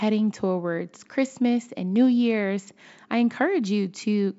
heading towards Christmas and New Year's, I encourage you to